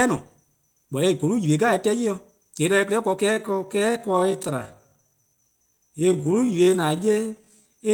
:bolu'-ylee: 'teh-' 'yli. 'De 'kehbeh' tba, :yee' :bolu'-ylee: :an 'ye-a eh-: